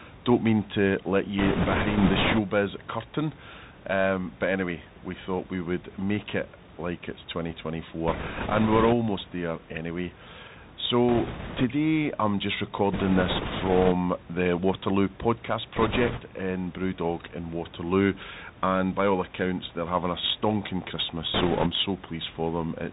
don't mean to let you behind the showbiz curtain. Um, but anyway, we thought we would make it like it's 2024, and we were almost there anyway. So, Today, I'm just recording this from the Waterloo podcast project in Brewdog in Waterloo. And by all accounts, they're having a stonking Christmas. So I'm so pleased for them.